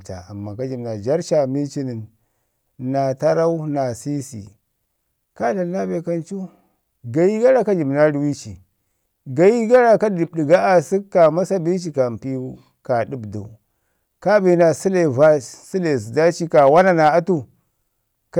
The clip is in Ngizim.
amman ka jəb naa jaarra ci aa ami ci nən, naa tarrau naa sisi koa dlama naa be kancu. Gayi gara ka jəbi nan rumi ci, gayi gara ka jobi ɗəga aasək ka masa bi ci kaa mpiwu, kaa ɗəɓdau, kaa bi na səle vaɗi səle zədda ci kaa wana naa atu,